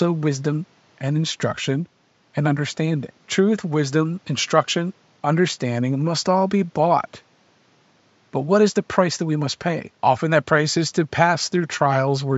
wisdom and instruction and understanding. Truth, wisdom, instruction, understanding must all be bought but what is the price that we must pay? Often that price is to pass through trials where